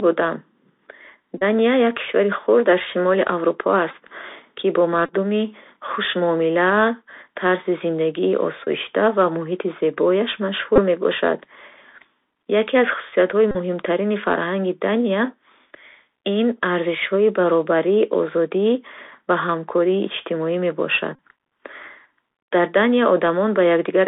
набудам, вале фарҳанги ин кишвари Аврупо барои ман хеле ҷолиб аст. Дания як кишвари хурд дар шимоли Аврупо аст, ки бо мардумони хушмуомила, тарзи зиндагии осоишта ва муҳити зебоаш машҳур мебошад. Яке аз хусусиятҳои муҳимтарини фарҳанги Дания ин арзишҳои баробарӣ, озодӣ ва ҳамкории иҷтимоӣ мебошанд. Дар Дания одамон ба якдигар